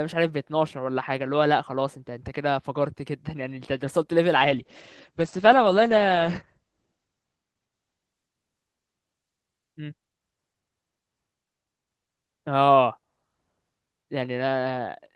مش عارف باتناشر ولا حاجة اللي هو لا خلاص أنت أنت كده فجرت جدا يعني أنت أنت وصلت ليفل عالي بس فعلا والله أنا اه يعني انا